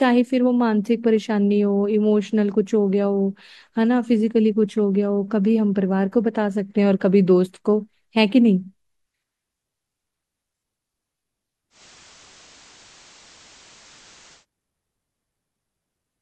चाहे फिर वो मानसिक परेशानी हो इमोशनल कुछ हो गया हो है ना फिजिकली कुछ हो गया हो कभी हम परिवार को बता सकते हैं और कभी दोस्त को है कि नहीं